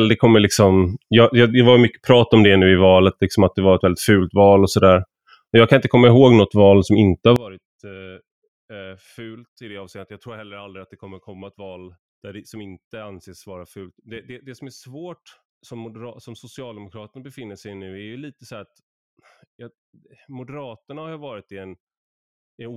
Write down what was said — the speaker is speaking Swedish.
det kommer liksom, jag, jag, det var mycket prat om det nu i valet, liksom att det var ett väldigt fult val och sådär. Jag kan inte komma ihåg något val som inte har varit eh, fult i det avseendet. Jag tror heller aldrig att det kommer komma ett val där det, som inte anses vara fult. Det, det, det som är svårt som, som Socialdemokraterna befinner sig i nu är ju lite så här att jag, Moderaterna har ju varit i, en, i